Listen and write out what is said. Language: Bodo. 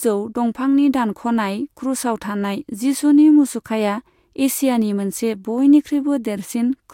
दंफांनि दानख'नाय क्रुसआव थानाय जिसुनि मुसुखाया एसियानि मोनसे बयनिख्रुइबो देरसिन